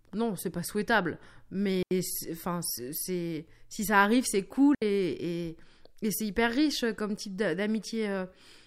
Non, c'est pas souhaitable, mais enfin, c'est si ça arrive, c'est cool et, et c'est hyper riche comme type d'amitié